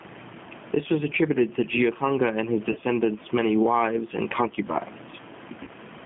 This was attributed to Giocangga's and his descendants' many wives and concubines.